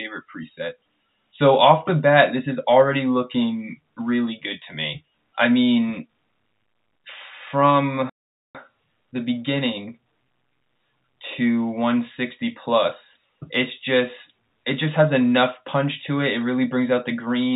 favorite preset. So off the bat, this is already looking really good to me. I mean, from the beginning to 160 plus, it's just it just has enough punch to it. It really brings out the greens.